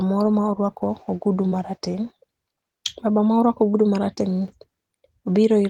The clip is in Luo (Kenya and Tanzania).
moro ma orwako ogudu marateng' baba morwako ogudu marateng' ni biro ir